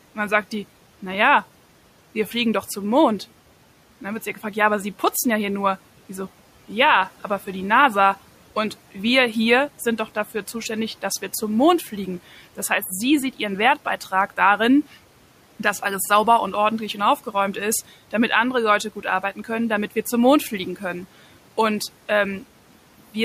Und dann sagt die, naja, wir fliegen doch zum Mond. Und dann wird sie gefragt, ja, aber sie putzen ja hier nur. Die so, ja, aber für die NASA. Und wir hier sind doch dafür zuständig, dass wir zum Mond fliegen. Das heißt, sie sieht ihren Wertbeitrag darin, dass alles sauber und ordentlich und aufgeräumt ist, damit andere Leute gut arbeiten können, damit wir zum Mond fliegen können. Und ähm, wir